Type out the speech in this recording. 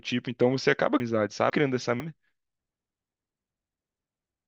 tipo, então você acaba criando essa amizade, sabe?